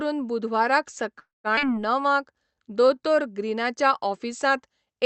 करून बुधवाराक सकाळीं णवांक दोतोर ग्रीनाच्या ऑफिसांत